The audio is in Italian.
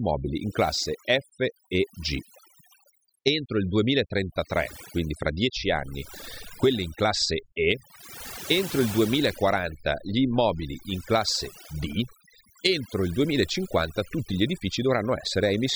immobili in classe F e G. Entro il 2033, quindi fra dieci anni, quelli in classe E, entro il 2040 gli immobili in classe D, entro il 2050 tutti gli edifici dovranno essere a